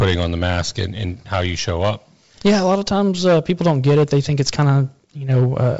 putting on the mask and, and how you show up. Yeah, a lot of times uh, people don't get it. They think it's kind of you know uh,